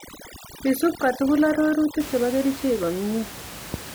Isub kotugul arorutik chebo kerichek komie